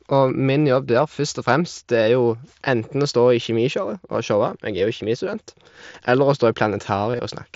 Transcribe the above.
Og min jobb der først og fremst det er jo enten å stå i kjemishowet og showe, jeg er jo kjemistudent, eller å stå i planetariet og snakke.